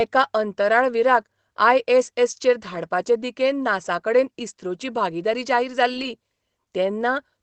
एका अंतराळवीराक I. S. S. चेर धाडपाचे दिकेन नासाकडेन इस्रोची भागिदारी जाहीर जाल्ली तेन्ना